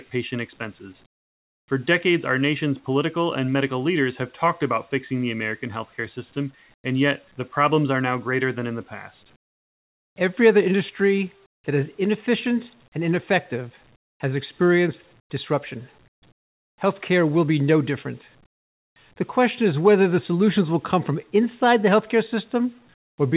patient expenses. For decades, our nation's political and medical leaders have talked about fixing the American healthcare system, and yet the problems are now greater than in the past. Every other industry that is inefficient and ineffective has experienced disruption. Healthcare will be no different. The question is whether the solutions will come from inside the healthcare system or be